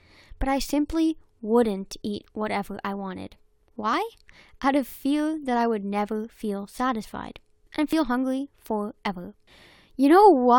But I simply wouldn't eat whatever I wanted. Why? Out of fear that I would never feel satisfied and feel hungry forever. You know why